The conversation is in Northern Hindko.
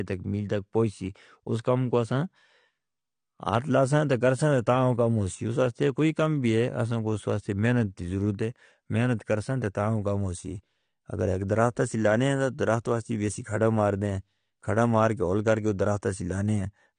تکمیل تک پہنچیں۔ اس کاموں سے ہم ہاتھ لائیں تو کریں تو اس کاموں سے ہم پائید تکمیل تک پہنچیں۔ اس لئے کوئی کام بھی ہے ہم کو اس وقت محنت کی ضرورت ہے۔ محنت کریں تو اس کاموں سے ہم پائید تکمیل تک پہنچیں۔ اگر ایک درخت سے سلانیاں ہیں، درخت واسی بیشی کھڑا مار دیں، کھڑا مار کے اور کر کے وہ درخت سے سلانیاں ہیں